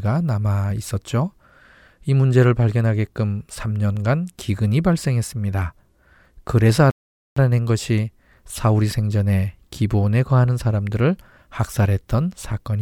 남아 있었죠. 이 문제를 발견하게끔 3년간 기근이 발생했습니다. 그래서 알아낸 것이 사울이 생전에 기브온에 거하는 사람들을 학살했던